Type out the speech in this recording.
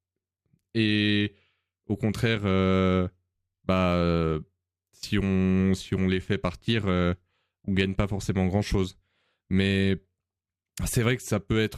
et au contraire, euh, bah, euh, si, on, si on les fait partir, euh, on gagne pas forcément grand-chose. Mais c'est vrai que ça peut être